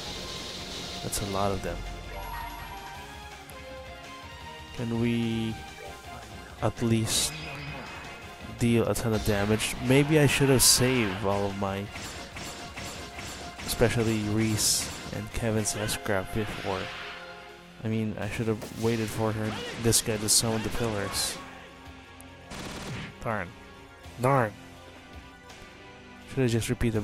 That's a lot of them. Can we at least deal a ton of damage? Maybe I should have saved all of my, especially Ries and Kevin says grab before. I mean, I should have waited for her, this guy to summon the pillars. Darn. Darn! Should I just repeat the